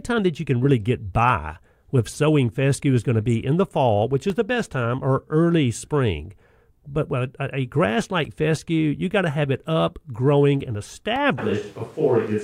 time that you can really get by with sowing fescue is going to be in the fall, which is the best time, or early spring. But well, a, a grass like fescue, you got to have it up, growing, and established before it gets